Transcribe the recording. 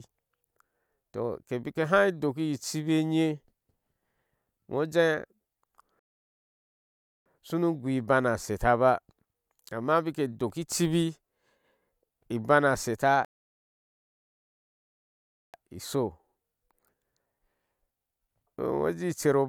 loh ke bakehai doki yir ichibi eye ngo ujehn ke shonu a goh eban ashila baa ama ke bike doki ichibi iban shera isho nŋoo ujii icer